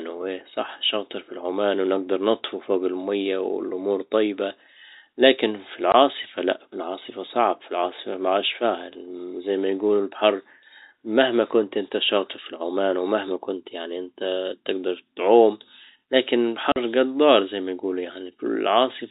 و- صح شاطر فالعومان ونجدر نطفو فوق المية والامور طيبة لكن في العاصفة لأ فالعاصفة صعب في العاصفة معاش فيها زي ما يجولوا البحر مهما كنت انت شاطرت فالعومان ومهما كنت يعني انت تجدر تعوم لكن البحر غدار زي ما يجولوا يعني في العاصفة